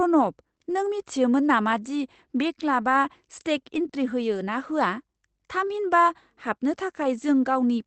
प्रनब, नों मिथियोमोन नामादि बे क्लाबआ स्टेग इन्ट्रि होयो ना होआ? थामहिनबा हाबनो थाखाय जों गावनि